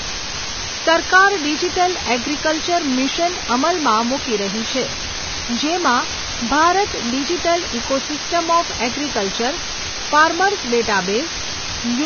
સરકાર digital agriculture mission અમલમાં મૂકી રહી છે, જેમાં Bharat digital ecosystem of agriculture, farmers database,